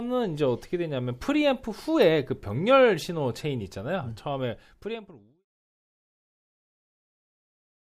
이제 어떻게 되냐면 프리앰프 후에 그 병렬 신호 체인 있잖아요. 음. 처음에 프리앰프를 우회하고 그냥 이쪽에서 그냥 자체로 돌려버리는